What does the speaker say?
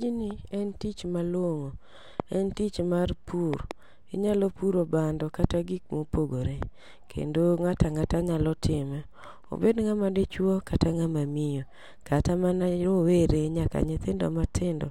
Tijni en tich malong'o, en tich mar pur. Inyalo puro bando kata gik mopogore. Kendo ng'ato ang'ata nyalo time, obed ng'ama dichuo kata ng'ama miyo kata mana rowere nyaka nyithindo matindo